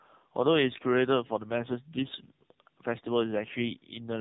although it is curated for the masses this festival is actually innately